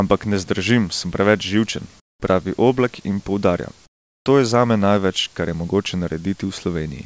Ampak ne zdržim, sem preveč živčen," pravi Oblak in poudarja: "To je zame največ, kar je mogoče narediti v Sloveniji.